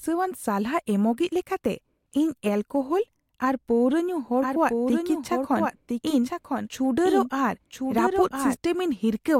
ᱱᱤᱥᱟᱹᱣᱟᱱ ᱥᱟᱞᱦᱟ ᱮᱢᱚᱜᱤᱡ ᱞᱮᱠᱟᱛᱮ, ᱤᱧ ᱮᱹᱞᱠᱳᱦᱚᱞ ᱟᱨ ᱯᱟᱹᱣᱨᱟᱹ ᱧᱩ ᱦᱚᱲ ᱠᱚᱣᱟᱜ ᱛᱤᱠᱤᱪᱪᱷᱟ ᱠᱷᱚᱱ ᱤᱧ ᱪᱷᱩᱰᱟᱹᱨᱚᱜ ᱟᱨ ᱨᱟᱹᱯᱩᱫ ᱥᱤᱥᱴᱮᱢ ᱤᱧ ᱦᱤᱨᱠᱷᱟᱹᱣᱟᱜᱼᱟ